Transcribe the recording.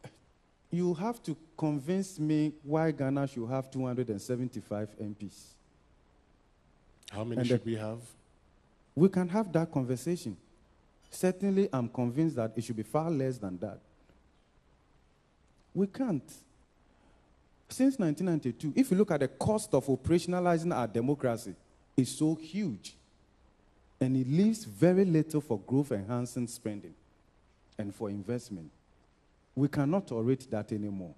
you have to convince me why Ghana should have 275 MPs. How many and should the, we have? We can have that conversation. Certainly, I'm convinced that it should be far less than that. We can't. Since 1992, if you look at the cost of operationalizing our democracy, it's so huge. And it leaves very little for growth enhancing spending and for investment. We cannot tolerate that anymore.